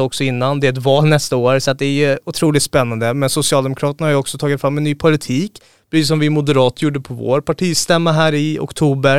också innan, det är ett val nästa år så att det är ju otroligt spännande. Men Socialdemokraterna har ju också tagit fram en ny politik precis som vi moderater gjorde på vår partistämma här i oktober.